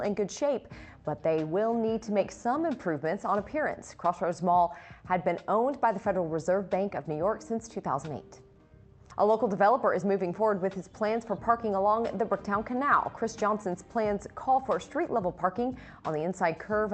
in good shape, but they will need to make some improvements on appearance. Crossroads Mall had been owned by the Federal Reserve Bank of New York since 2008. A local developer is moving forward with his plans for parking along the Bricktown Canal. Chris Johnson's plans call for street level parking on the inside curve